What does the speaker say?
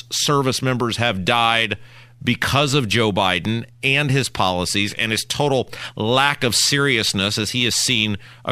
service members have died because of Joe Biden and his policies and his total lack of seriousness as he is seen